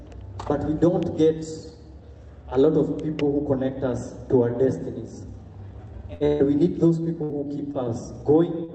but we don't get a lot of people who connect us to our destinies. And we need those people who keep us going